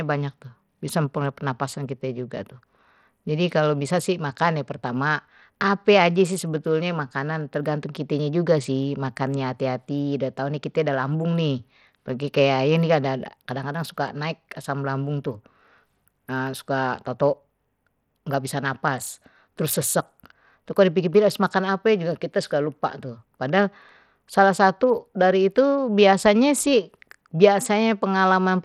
banyak bisa mempengaruhi pernafasan kite juga tuh, jadi kalo bisa makan yang pertama ape aja sih sebetulnya makanan tergantung kitenye juga sih, makannya hati-hati udah tahu nih kita ada lambung nih lagi kayak aye ini ada kadang-kadang suka naik asam lambung tuh suka tau tau nggak bisa napas terus sesek, tu kalo dipikir pikir habis makan ape kita suka lupa tuh, padahal salah satu dari itu biasanya sih biasanya pengalaman